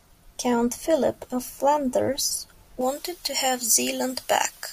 Count Philip of Flanders wanted to have Zeeland back.